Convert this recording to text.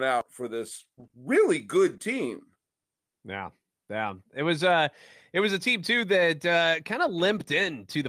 and out for this really good team. Yeah. Yeah, it was uh it was a team too that uh, kind of limped in to the